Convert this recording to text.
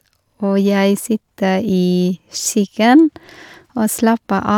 Og jeg sitte i skyggen og slappe